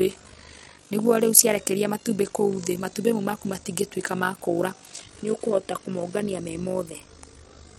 nĩguo rĩu ciarekeria matumbĩ kũu thĩ, matumbĩ mau maku matingĩtuĩka ma kũra nĩ ũkũhota kũmongania me mothe.